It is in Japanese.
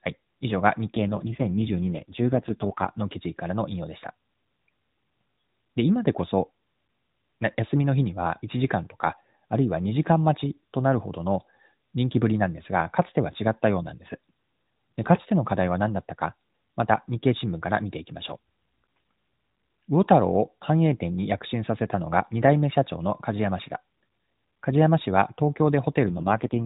はい。以上が日経の2022年10月10日の記事からの引用でした。で、今でこそ、休みの日には1時間とか、あるいは2時間待ちとなるほどの人気ぶりなんですが、かつては違ったようなんです。でかつての課題は何だったか、また日経新聞から見ていきましょう。魚太郎を繁栄店に躍進させたのが二代目社長の梶山氏だ。梶山氏は東京でホテルのマーケティン